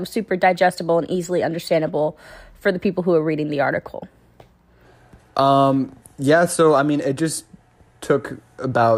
was super digestible and easily understandable for the people who are reading the article? Um, yeah, so I mean, it just took about,